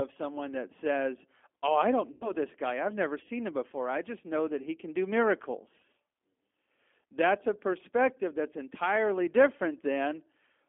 of someone that says, Oh, I don't this guy. I've never seen him before. I just know that he can do miracles. That's a perspective that's entirely different than